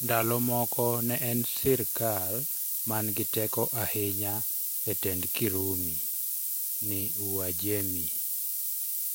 Ndalo moko ne en sikral man gi teko ahinya e tend Kirumi ni Uajemi.